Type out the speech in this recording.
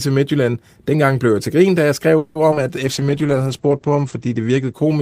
til Midtjylland. Dengang blev jeg til grin, da jeg skrev om, at FC Midtjylland havde spurgt på ham, fordi det virkede komisk.